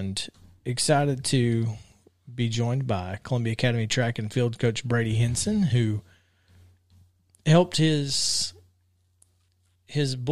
excited to be joined by Columbia Academy track and field coach Brady Henson, who helped his his